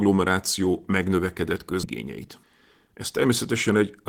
agglomeráció megnövekedett igényeit. Ez természetesen egy